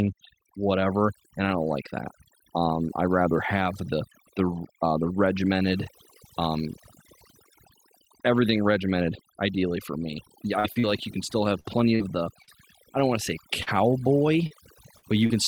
whatever and i don't like that um i rather have the the uh, the regimented um everything regimented ideally for me i feel like you can still have plenty of the i don't want to say cowboy but you can